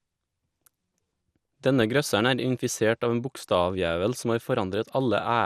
Denne grøsseren er infisert av en bokstavdjevel som har forandret alle